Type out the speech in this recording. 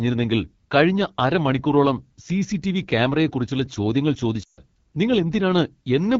കഴിഞ്ഞിരുന്നെങ്കിൽ കഴിഞ്ഞ അരമണിക്കൂറോളം സി.സി.ടി.വി. ക്യാമറയെക്കുറിച്ചുള്ള ചോദ്യങ്ങൾ ചോദിച്ച് നിങ്ങൾ എന്തിനാണ് എന്നെ